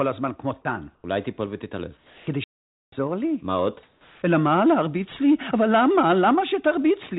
כל הזמן כמו טן? אולי תיפול ותתעלף. כדי לעזור לי? מה עוד? אלא מה, להרביץ לי? אבל למה? למה שתרביץ